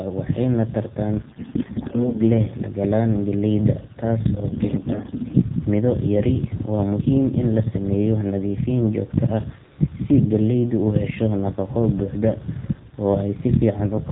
waxayna tartan xoog leh la galaan galeyda, taas oo keenta midho yari. Waa muhiim in la sameeyo nadiifin joogto ah si galeydu u hesho nafaqo buuxda oo ay si fiican u